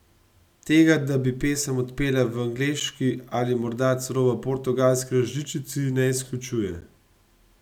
Tega, da bi pesem odpela v angleški ali morda celo v portugalski različici, ne izključuje.